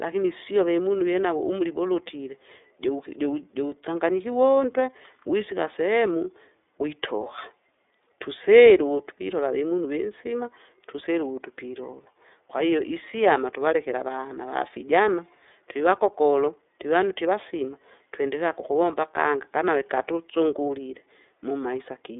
lakini sio vemunu venavo umri vulutile, jouki- jow- jowusanganykiwa untwe! wisika sehemu witoga, tusisilu utu pilola vimunu vinsima, tusilu uwutu pilola. Kwahiyo isiama tuvalekele avana avafijana, twivakokolo twivandu twivasima twendelea kukuvomba akangi akanawe katutsungulile mumaisa